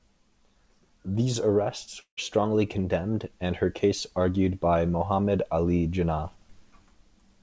These arrests strongly condemned and her case argued by Mohammad Ali Jinnah.